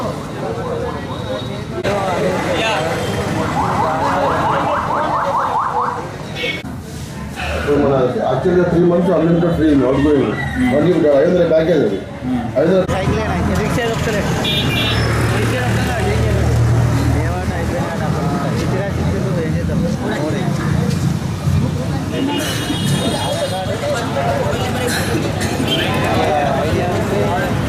మన యాక్చువల్గా three months unlimited free out going ఐదు వందల ప్యాకేజ్ అది hmm. ఐదు వందల